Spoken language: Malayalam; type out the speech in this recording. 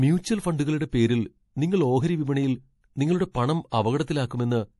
മ്യൂച്വൽ ഫണ്ടുകളുടെ പേരിൽ നിങ്ങൾ ഓഹരി വിപണിയിൽ നിങ്ങളുടെ പണം അപകടത്തിലാക്കുമെന്ന്